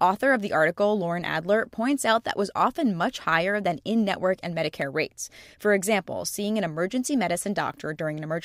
Author of the article, Loren Adler, points out that was often much higher than in network and Medicare rates. For example, example, seeing an emergency medicine doctor during an